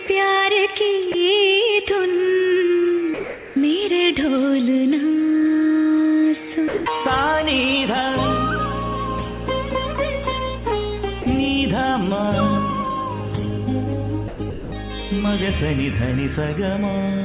మగ సని ధని సగమా